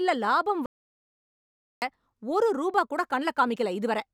லாபம் ஒரு ரூபா கூட கண்ல காமிக்கல இதுவர.